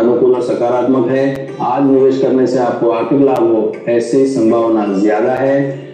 सकारात्मक है आज निवेश करने से आपको आर्थिक लाभ हो ऐसी संभावना ज्यादा है